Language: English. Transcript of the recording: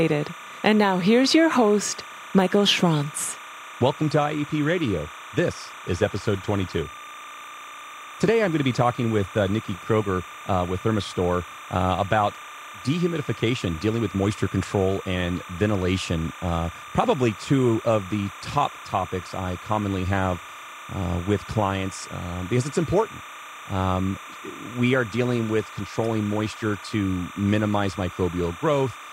related. And now here's your host, Michael Schrantz. Welcome to IEQ Radio. This is episode 22. Today, I'm going to be talking with uh, Nikki Krueger uh, with Therma-Stor uh, about dehumidification, dealing with moisture control and ventilation. Uh, probably two of the top topics I commonly have uh, with clients um, because it's important. Um, eh, we are dealing with controlling moisture to minimize microbial growth.